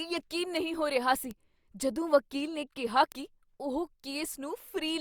ਯਕੀਨ ਨਹੀਂ ਹੋ ਰਿਹਾ ਸੀ, ਜਦੋਂ ਵਕੀਲ ਨੇ ਕਿਹਾ ਕੀ ਉਹ ਕੇਸ ਨੂੰ ਫ੍ਰੀ